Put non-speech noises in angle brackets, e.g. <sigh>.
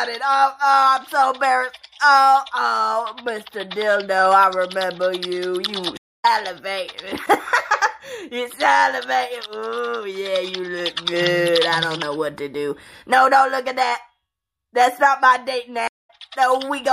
it. Oh, oh, I'm so embarrassed. Oh, oh, Mr. Dildo, I remember you. You salivating. <laughs> you salivating. Ooh, yeah, you look good. I don't know what to do. No, don't look at that. That's not my date nap. No, we